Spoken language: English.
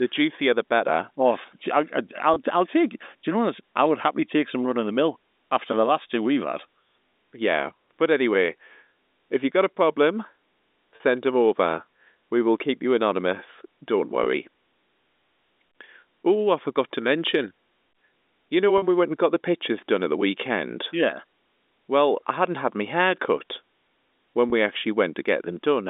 the juicier the better. Oh, I, will I'll take. Do you know what? I would happily take some run of the mill after the last two we've had. Yeah, but anyway, if you got a problem, send them over. We will keep you anonymous. Don't worry. Oh, I forgot to mention. You know when we went and got the pictures done at the weekend? Yeah. Well, I hadn't had my hair cut when we actually went to get them done. I